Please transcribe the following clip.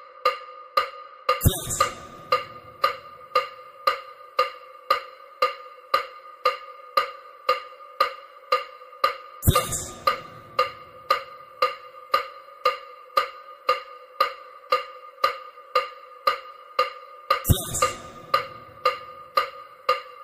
Yes.